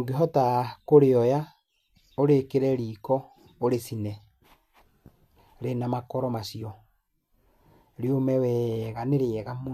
ũngĩhota kũrĩoya ũrĩkĩre riko ũrĩcine rĩna makoro macio, rĩũme weega, nĩrĩega